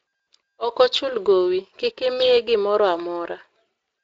ok ochul gowi, kik imiye gimoro amora